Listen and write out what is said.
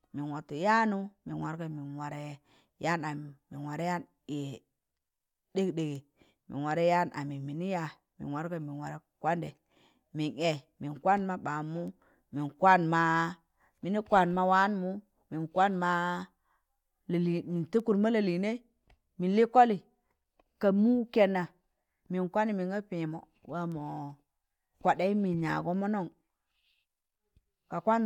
mịn watọ yaanị mịn wargọị mịn warẹ yaan amị mịn warẹ yaan ɗịkɗịgị mịn wargọ yaan amị mịnị yaa mịn wargọ kwandẹ mịn ẹẹ mịn kwam ma ɓabmu mịn kwan ma mịnị kwan ma waanmụ mịn kwan ma wịịn mịn tịkụt ma lalịnẹị mị lịị kọlị ka mụụ kẹn na mịn kwandẹ mịnga pẹẹmọ wamọ kwaɗayi mịn yaagọ mọnọn ka kwan